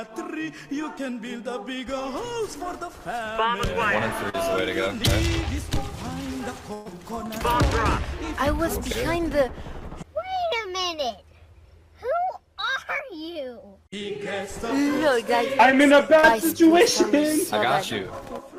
tree. You can build a bigger house for the family. One and three is the way to go. I was okay. behind the. Wait a minute. Who are you? No, guys. I'm in a bad guys, situation. I got you.